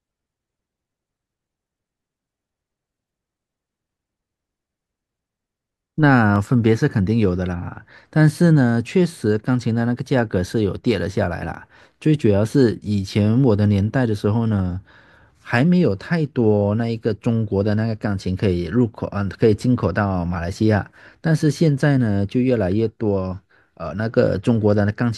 那分别是肯定有的啦，但是呢，确实钢琴的那个价格是有跌了下来啦。最主要是以前我的年代的时候呢，还没有太多那一个中国的那个钢琴可以入口，嗯、可以进口到马来西亚。但是现在呢，就越来越多，呃，那个中国的那钢